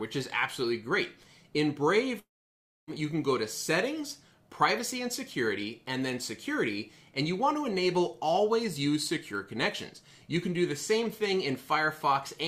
which is absolutely great. In Brave you can go to Settings, Privacy and Security, and then Security, and you want to enable Always Use Secure Connections. You can do the same thing in Firefox